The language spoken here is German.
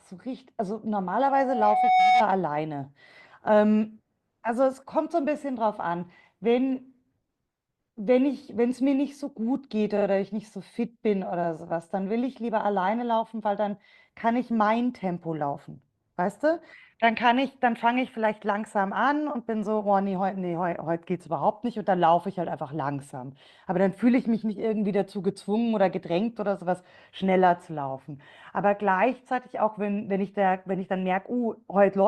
so richtig, also normalerweise laufe ich lieber alleine. Ähm, also es kommt so ein bisschen drauf an. Wenn wenn ich, wenn es mir nicht so gut geht oder ich nicht so fit bin oder sowas, dann will ich lieber alleine laufen, weil dann kann ich mein Tempo laufen. Weißt du? Dann kann ich, dann fange ich vielleicht langsam an und bin so, oh nee, heute nee, heu, heute geht's überhaupt nicht und dann laufe ich halt einfach langsam. Aber dann fühle ich mich nicht irgendwie dazu gezwungen oder gedrängt oder sowas, schneller zu laufen. Aber gleichzeitig auch, wenn, wenn ich da, wenn ich dann merke, oh, heute